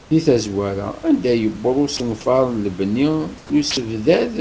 Deg tazwara, anda yewweḍ usenfar n lebni n usebddad